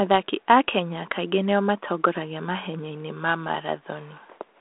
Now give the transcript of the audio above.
Athaki a Kenya kaingĩ nĩo matongoragia mahenya-inĩ ma marathoni.